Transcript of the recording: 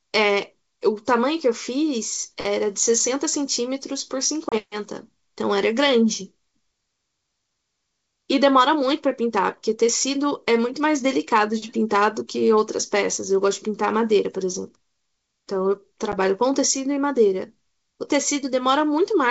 é, o tamanho que eu fiz era de sessenta centímetros por cinquenta Então era grande. E demora muito para pintar, porque tecido é muito mais delicado de pintar do que outras peças. Eu gosto de pintar madeira, por exemplo. Então eu trabalho com tecido e madeira. O tecido demora muito mais